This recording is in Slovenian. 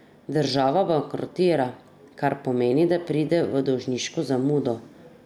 Država bankrotira, kar pomeni, da pride v dolžniško zamudo,